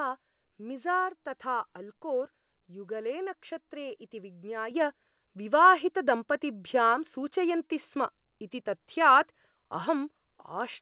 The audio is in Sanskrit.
मिज़ार् तथा अल्कोर् युगले नक्षत्रे इति विज्ञाय विवाहितदम्पतीभ्यां सूचयन्ति स्म इति तथ्यात् अहं